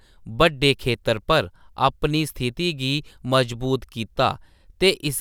बड्डे खेतर पर अपनी स्थिति गी मजबूत कीता ते